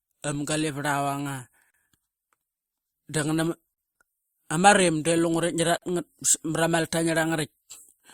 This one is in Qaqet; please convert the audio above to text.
galip arlavanga. Da ngana ama rim de lungurep ngi ratngat mara maltain arla ngarit,